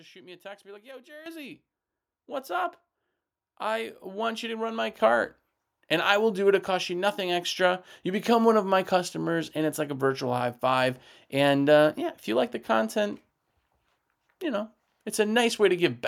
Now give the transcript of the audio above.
Just shoot me a text. Be like, yo, Jersey, what's up? I want you to run my cart. And I will do it. It costs you nothing extra. You become one of my customers, and it's like a virtual high five. And uh, yeah, if you like the content, you know, it's a nice way to give